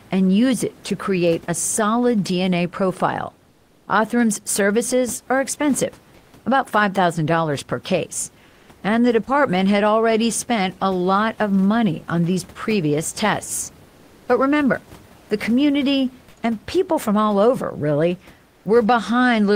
and use it to create a solid DNA profile. Othram's services are expensive, about $5,000 per case and the department had already spent a lot of money on these previous tests. But remember, the community and people from all over, really, were behind